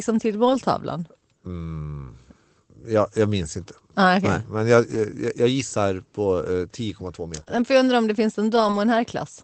liksom till måltavlan? Mm. Ja, jag minns inte. Ah, okay. Nej, men jag, eh, jag, jag gissar på 10,2 eh, meter. För jag undrar om det finns en dam och en herrklass?